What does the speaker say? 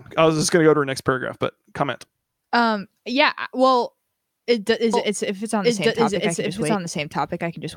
I was just going to go to our next paragraph, but comment. Um, yeah. Well, it is. It's if it's on the same topic, I can just wait.